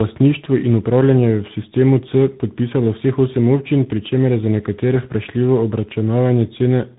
lastništvu in upravljanju je v sistemu C podpisalo vseh osem občin, pri čemer je za nekatere vprašljivo obračunavanje cene